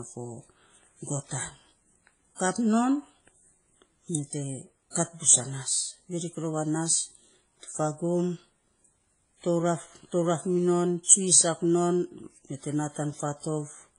gotan. Kap non, nyo te kat bus a nas, virik rou a nas nyo te fagum. Touraf touraf minon, tsuri sak non, nyo te na tan fatouf,